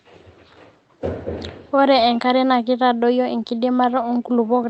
ore enkare naa keitadoyio enkidimata oo nkulupok